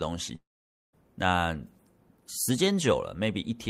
东西。那时间久了，maybe 一